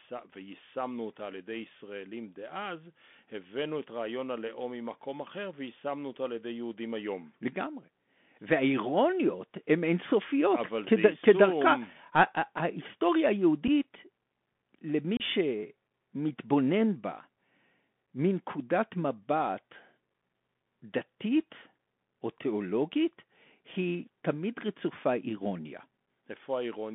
ויישמנו אותה על ידי ישראלים דאז, הבאנו את רעיון הלאום ממקום אחר ויישמנו אותה על ידי יהודים היום. לגמרי. והאירוניות הן אינסופיות. אבל כד... זה יישום... כדרכה, ההיסטוריה היהודית, למי שמתבונן בה מנקודת מבט דתית או תיאולוגית, היא תמיד רצופה אירוניה. איפה האירוניה